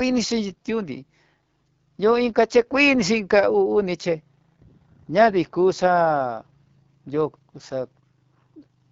kuinixhi yo iin kaxhikuinixi inka uu oni ché ña dikuxa yo xako